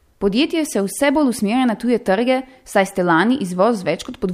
Podjetje se vse bolj usmerja na tuje trge, saj ste lani izvoz več kot